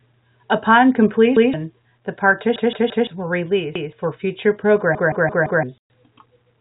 Upon completion, the partition nodes were released for future programs to use.